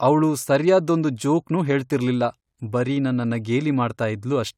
ಅವ್ಳು ಸರ್ಯಾದ್ದೊಂದ್ ಜೋಕ್ನೂ ಹೇಳ್ತಿರ್ಲಿಲ್ಲ, ಬರೀ ನನ್ನನ್ನ ಗೇಲಿ ಮಾಡ್ತಾ ಇದ್ಲು ಅಷ್ಟೇ.